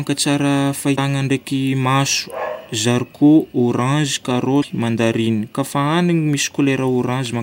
mankatsara fahitana ndraiky maso: zarikô, orange, karaoty, mandarinina. Koafa hanigny misy couleur orange